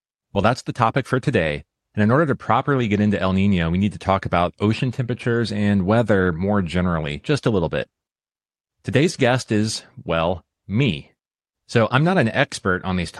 Well, that's the topic for today. And in order to properly get into El Nino, we need to talk about ocean temperatures and weather more generally, just a little bit. Today's guest is, well, me. So I'm not an expert on these